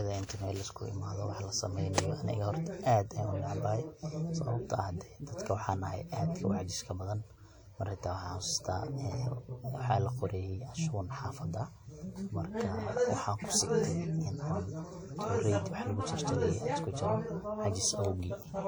eh inti mel liskugu imaado wax la saameynayo aniga horta aad ayan unacbahay sababto ah dadka waxan ahay aadka uu caajis badan, marka hata waxan xaasusta waxaa laqoraye ashuun xafada marka waxaan kusigtee in an toreydi wax lugu jarjaraye an iskujaro caajis awgii